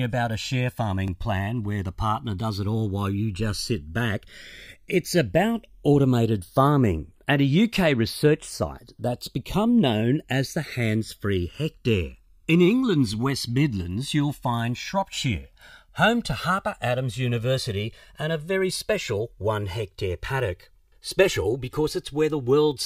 about a share farming plan where the partner does it all while you just sit back. It's about automated farming and a UK research site that's become known as the hands-free hectare. In England's West Midlands, you'll find Shropshire, home to Harper Adams University and a very special one hectare paddock. Special because it's where the world's